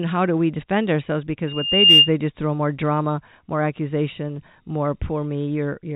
how do we defend ourselves because what they do is they just throw more drama more accusation more poor me you're